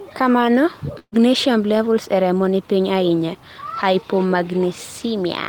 kamano, magnesium levels e remo ni piny ahinya(hypomagnesemia)